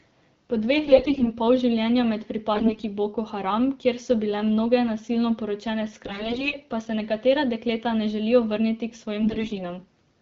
Po dveh letih in pol življenja med pripadniki Boko Haram, kjer so bile mnoge nasilno poročene s skrajneži, pa se nekatera dekleta ne želijo vrniti k svojim družinam.